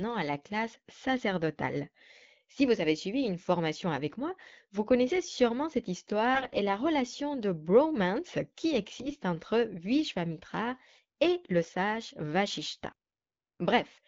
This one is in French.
à la classe sacerdotale. Si vous avez suivi une formation avec moi, vous connaissez sûrement cette histoire et la relation de bromance qui existe entre Vishvamitra et le sage Vashishta. Bref,